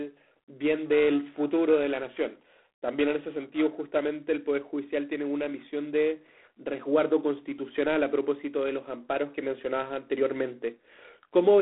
bien del futuro de la nación. También en ese sentido, justamente el Poder Judicial tiene una misión de resguardo constitucional a propósito de los amparos que mencionabas anteriormente. ¿Cómo